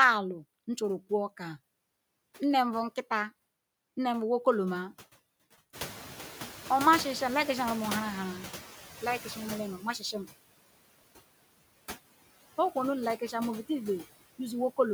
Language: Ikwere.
Lanu nchoru okwu okar, nnim bu nkita, nnim bu wokoloma. Omasisim nukisim omuharahara nlikislmenema omasisim nhu-kum nu nlikisi ma. oveteive. nme usesu wokoloma.